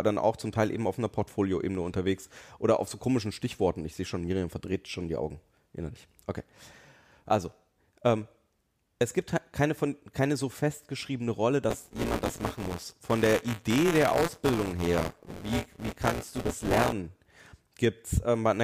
dann auch zum Teil eben auf einer Portfolio-Ebene unterwegs oder auf so komischen Stichworten. Ich sehe schon, Miriam verdreht schon die Augen innerlich. Okay. Also, ähm, es gibt keine von, keine so festgeschriebene Rolle, dass jemand das machen muss. Von der Idee der Ausbildung her, wie, wie kannst du das lernen? Gibt's, ähm, an der